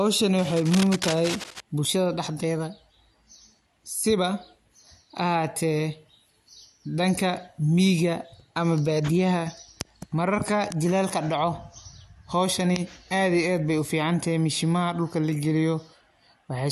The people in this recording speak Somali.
Howshani waxee muhiim utahay bulshada dhaxdeeda, siiba ha ahaate dhanka miiga ama baadiyaha mararka jilaalka dhaco howshani aad iyo aad bay ufiicantahay mashimaha dhulka lagaliyo waxee